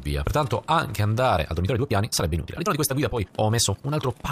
via. Pertanto anche andare al dormitorio due piani sarebbe inutile. All'interno di questa guida poi ho messo un altro paio